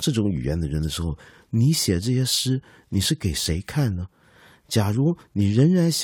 这种语言的人的时候，你写这些诗，你是给谁看呢？假如你仍然